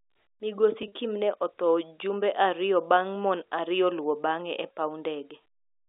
Migosi Kim ne otho jumbe ariyo bang' mon ariyo luwo bang'e e paw ndege.